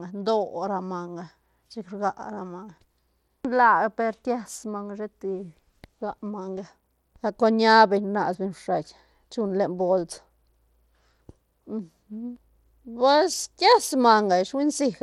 ndo ra manga chic rga ra manga, nlaa per kies manga sheti rga manga ca kue ña beñ rnas beñ shuait chune len bols pues rkies manga ish hui nsi